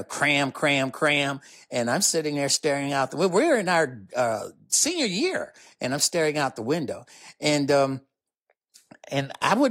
cram, cram, cram. And I'm sitting there staring out the window. We're in our uh, senior year, and I'm staring out the window. And um, and I